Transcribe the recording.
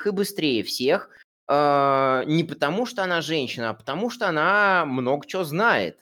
и быстрее всех. Э, не потому, что она женщина, а потому, что она много чего знает.